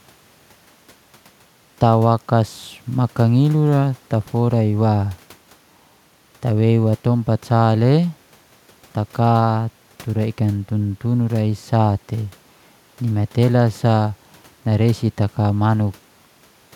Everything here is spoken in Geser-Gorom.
tawakar makangilu rafora wa. Tawei wa toompat sa le, taka tura ikan tuntunu ra i sa te ni matelas a naresi taka manuk